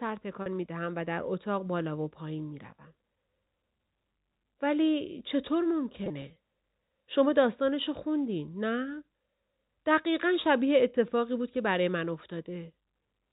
سر تکان میدهم و در اتاق بالا و پایین میروم. ولی چطور ممکنه؟ شما داستانشو خوندین نه؟ دقیقا شبیه اتفاقی بود که برای من افتاده.